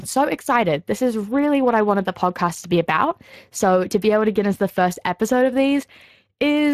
so excited. This is really what I wanted the podcast to be about. So to be able to get into the first episode of these is